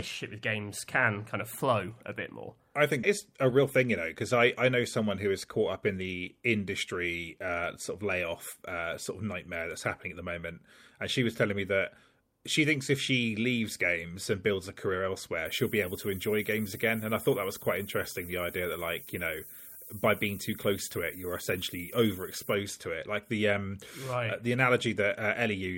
relationship with games can kind of flow a bit more. I think is a real thing, you know, because I, I know someone who is caught up in the industry uh, sort of layoff uh, sort of nightmare that's happening at the moment. And she was telling me that she thinks if she leaves games and builds a career elsewhere, she'll be able to enjoy games again. And I thought that was quite interesting the idea that, like, you know, by being too close to it, you're essentially overexposed to it. Like the um, right. Uh, the analogy that uh, Ellie used